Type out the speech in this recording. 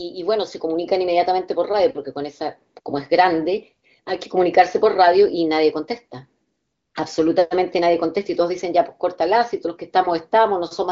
y, y bueno, se comunican inmediatamente por radio, porque con esa, como es grande, hay que comunicarse por radio y nadie contesta. Absolutamente nadie contesta y todos dicen ya, pues córtala, si todos los que estamos estamos, no son